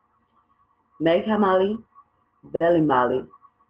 Meghamalai, Vellimalai